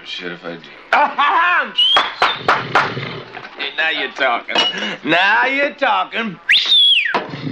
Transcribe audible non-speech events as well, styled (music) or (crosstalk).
a shit if I do. (laughs) you're talking. Now you're talking.